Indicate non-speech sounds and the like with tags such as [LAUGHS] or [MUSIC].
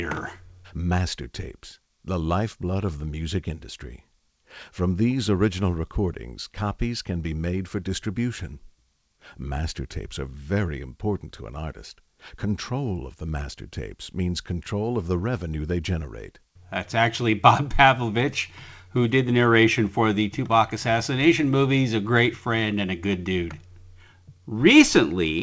Master tapes, the lifeblood of the music industry. From these original recordings, copies can be made for distribution. Master tapes are very important to an artist. Control of the master tapes means control of the revenue they generate. That's actually Bob [LAUGHS] Pavlovich, who did the narration for the Tupac assassination movies, a great friend and a good dude. Recently,